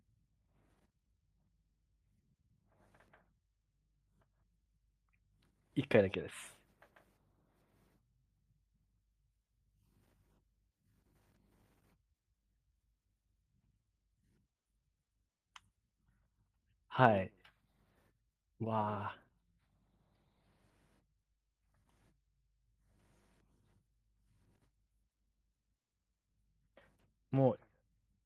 一回だけです。はい。わあ、もう